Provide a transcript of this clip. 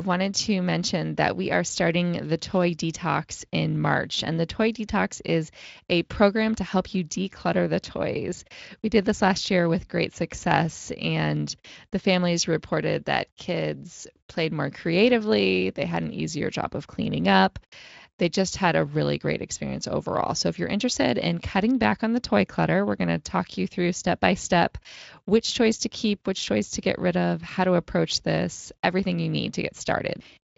wanted to mention that we are starting the Toy Detox in March, and the Toy Detox is a program to help you declutter the toys. We did this last year with great success, and the families reported that kids played more creatively, they had an easier job of cleaning up they just had a really great experience overall. So, if you're interested in cutting back on the toy clutter, we're going to talk you through step by step which toys to keep, which toys to get rid of, how to approach this, everything you need to get started.